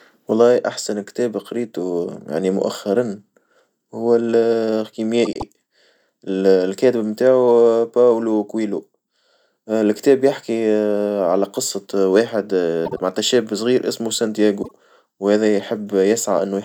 والله أحسن كتاب قريتو يعني مؤخرًا، هو الخيميائي الكاتب نتاعو باولو كويلو، الكتاب يحكي على قصة واحد معنتها شاب صغير اسمه سانتياجو، وهذا يحب يسعى إنه